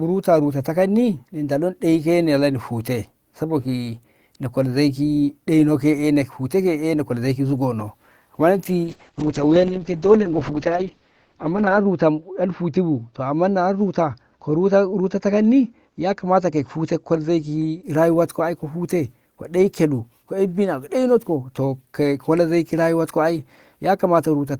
ruta ruta takanni na dalak ɗoike na dalak ni hute sabo ki na kolak zoi ki ɗaino ke'e na kola zoi ki zugono ka monoti ruta wuyanni ke dole ngo hute ai amman na an ruta mu an huti bu to amman na an ruta ka ruta ruta takanni yakamata ke ka hute kola zoi ki rayuwat ko ai ka hute ka ɗoi kelu ka ai bina ka ɗoinat ko to ke ka kola zoi ki rayuwat ko ai yakamata amma ruta